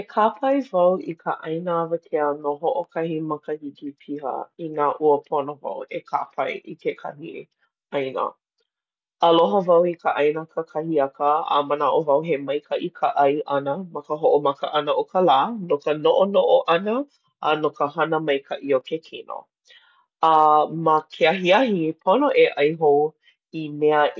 kāpae wau i ka ʻaina awakea no hoʻokahi makahiki piha inā ua pono wau e kāpae i kekahi ʻaina. Aloha wau i ka ʻaina kakahiaka a manaʻo wau he maikaʻi ka ʻai ʻana ma ka hoʻomaka ʻana o ka lā no ka noʻonoʻo ʻana a no ka hana maikaʻi o ke kino. Ma ke ahiahi, pono e ʻai hou i mea